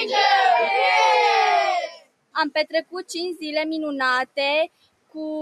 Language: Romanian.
Am petrecut 5 zile minunate cu